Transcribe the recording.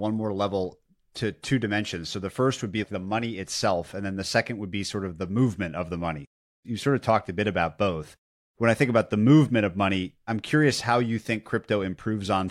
one more level to two dimensions. So the first would be the money itself, and then the second would be sort of the movement of the money. You sort of talked a bit about both when I think about the movement of money, I'm curious how you think crypto improves on,